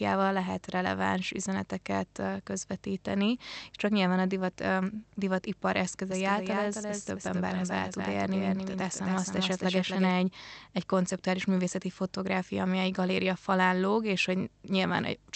lehet releváns üzeneteket közvetíteni, és csak nyilván a divat, divatipar eszközei által ez, ez több emberhez el tud érni, mint teszem azt esetlegesen egy, egy konceptuális művészeti fotográfia, ami egy galéria falán lóg, és hogy nyilván